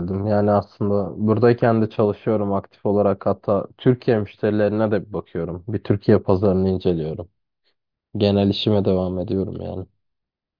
geldim. Yani aslında buradayken de çalışıyorum aktif olarak. Hatta Türkiye müşterilerine de bir bakıyorum. Bir Türkiye pazarını inceliyorum. Genel işime devam ediyorum yani.